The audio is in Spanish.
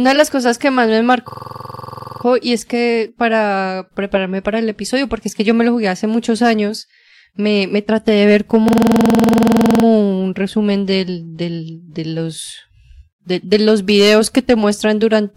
de las cosas que más me marcó y es que para prepararme para el episodio, porque es que yo me lo jugué hace muchos años, me, me traté de ver como un resumen del, de los de, de, los videos que te muestran durante